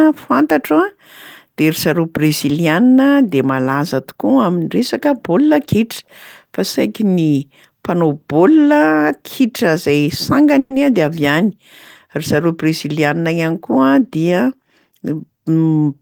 fantatro a de ry zareo breziliana de malaza tokoa am'resaka baolina kitra, fa saiky ny mpanao baolina kitra zay sangany a de avy any. Ry zareo breziliana ihany koa dia